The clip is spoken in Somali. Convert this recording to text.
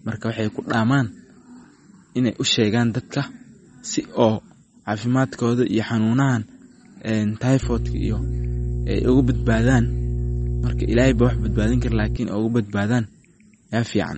oo wexey kudaman ushegan dadka si ey xanunahan sida typhoid ey ogabadbadan marka illahey aya wax badbadin karo lakin ogbadbadan aya fican